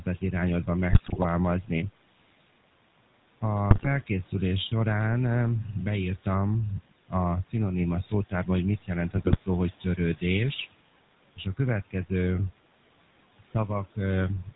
az irányodban megfogalmazni. A felkészülés során beírtam a szinoníma szótárban, hogy mit jelent az a szó, hogy törődés, és a következő szavak